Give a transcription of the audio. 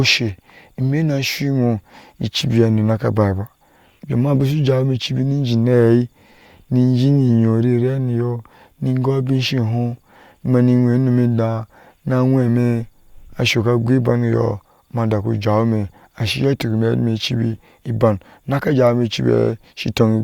oshe ime na shuu eno icibi hano i naka bai ba ana busu jawi ine icibi ni jiin a hɛɛe ni jiin eno rirennyo ni ghoi abin she hoo, nibani nwe unom edaa na a nwemee a shoka ghui ibane yo, ma dakujawi ma ashiyo utuk me heri ima icibi iban naka jawi me icibi shi toni